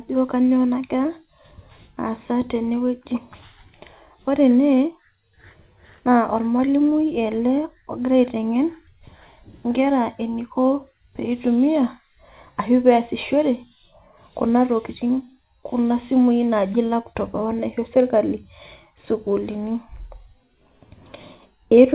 ajo kanyioo nagira, aasa tenewueji. Ore ene, naa ormalimui ele ogira aiteng'en inkera eniko pitumia ashu peasishore, kuna tokiting kuna simui naji laptop apa naisho sirkali sukuulini. Etuo